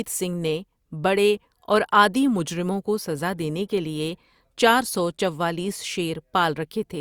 سنگھ نے بڑے اور عادی مجرموں کو سزا دینے کے لیے چار سو چوالیس شیر پال رکھے تھے